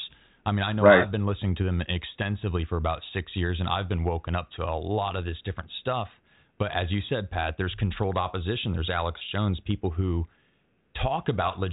I mean, I know right. I've been listening to them extensively for about six years, and I've been woken up to a lot of this different stuff. But as you said, Pat, there's controlled opposition. There's Alex Jones, people who talk about